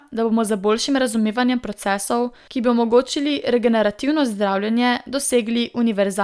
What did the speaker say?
da bomo z boljšim razumevanjem procesov, ki bi omogočili regenerativno zdravljenje, dosegli univerzalno